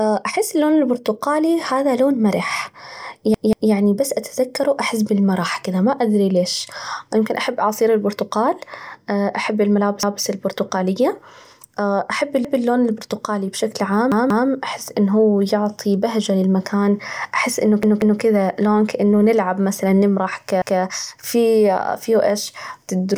أحس اللون البرتقالي هذا لون مرح، يعني بس أتذكره أحس بالمرح كده، ما أدري ليش، يمكن أحب عصير البرتقال، أحب الملابس البرتقالية، أحب اللون البرتقالي بشكل عام، أحس إن هو يعطي بهجة للمكان، أحس إنه كده لون كأنه نلعب مثلاً نمرح ك في في إيش تدرون؟